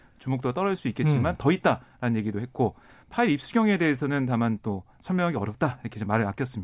주목도가 떨어질 수 있겠지만 음. 더 있다라는 얘기도 했고 파일 입수경에 대해서는 다만 또 설명하기 어렵다 이렇게 말을 아꼈습니다.